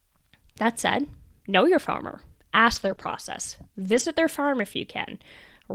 That said, know your farmer, ask their process, visit their farm if you can,